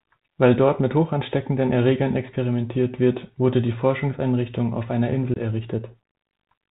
Weil dort mit hochansteckenden Erregern experimentiert wird, wurde die Forschungseinrichtung auf einer Insel errichtet.